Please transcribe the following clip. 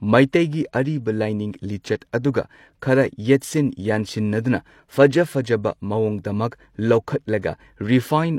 ꯃꯩꯇꯩꯒꯤ ꯑꯔꯤꯕ ꯂꯥꯏꯅꯤꯡ ꯂꯤꯆꯠ ꯑꯗꯨꯒ ꯈꯔ ꯌꯦꯠꯁꯤꯟ ꯌꯥꯟꯁꯤꯟꯅꯗꯨꯅ ꯐꯖ ꯐꯖꯕ ꯃꯑꯣꯡꯗꯃꯛ ꯂꯧꯈꯠꯂꯒ ꯔꯤꯐꯥꯏꯟ